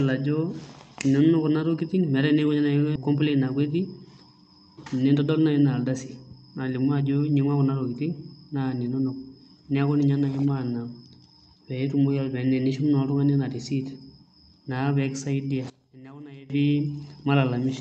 ajo ininonok naa kuna tokitin metaa teneeuo complain aaku etii nintodolu naa ina ardasi nalimu ajo inyiang'ua kuna tokitin naa ininonok neeku kenyoki aajo pee eshum oltung'ani ena receipt naa pee kisaidia eneeku naai etii malalamishi.